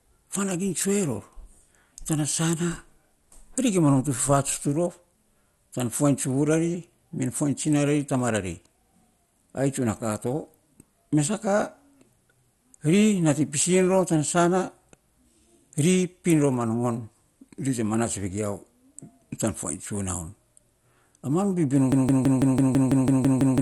fanaginy tsue ror tana sana ri gima nom ta fifatsuts tu rof tan fuain tsuvu rarfi, fuain tsina arari an tama rariai tsu na ka to, mes a ka ri nating pisin ror tana sana ri pinro ma nogon ri te manats vegiau tan fo tsunaun aman bibinun